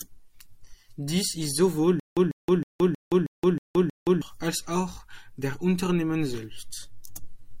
Dies ist sowohl als auch der Unternehmen selbst.